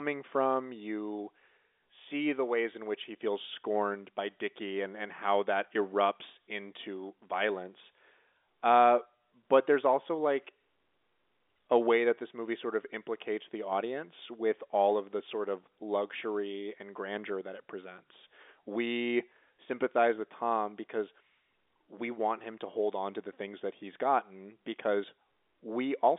from. You see the ways in which he feels scorned by Dickie and, and how that erupts into violence. Uh, but there's also like a way that this movie sort of implicates the audience with all of the sort of luxury and grandeur that it presents. We sympathize with Tom because we want him to hold on to the things that he's gotten because we